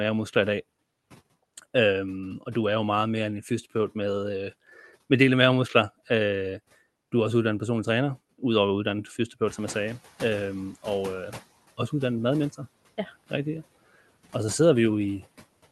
mavemuskler i dag. Øhm, og du er jo meget mere end en fysioterapeut med, øh, med dele mavemuskler. Øh, du er også uddannet personlig træner, udover uddannet fysioterapeut, som jeg sagde. Øhm, og øh, også uddannet madmentor. Ja. Rigtigt, ja. Og så sidder vi jo i